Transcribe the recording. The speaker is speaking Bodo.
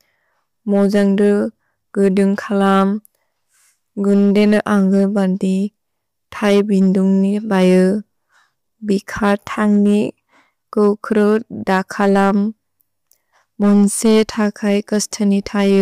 मोजन्ग्दुर् गुर् दुन्ग् कलम्। न्गुन्दिन अन्गु बन्दि थय् बिन्दुन्ग् ने बय। भिख थन्ग् ने गुर् क्रोद् द कलम्। मुन्से थकज् कस्थनि थयु